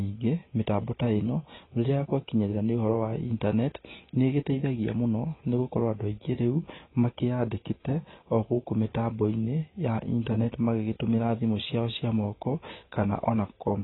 ningĩ, mĩtambo ta ĩno, rĩrĩa gwakĩnyĩrĩra nĩ ũhoro wa internet nĩ ĩgĩteithagia mũno, nĩ gũkorwo andũ aingĩ rĩu makĩandĩkĩte o gũkũ mĩtambo-inĩ ya internet magĩgĩtũmĩra thimũ ciao cia moko, kana ona